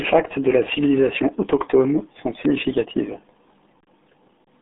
artefacts de la civilisation autochtone sont significatives.